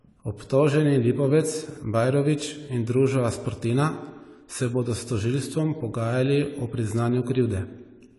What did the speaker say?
Obtoženi Lipovec, Bajrović in družba Sportina se bodo s tožilstvom pogajali o priznanju krivde.